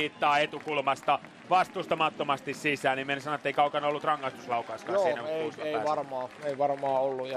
niittaa etukulmasta vastustamattomasti sisään, niin meidän että ei kaukana ollut rangaistus Joo, siinä. ei, ei varmaan, ei ollut. Ja,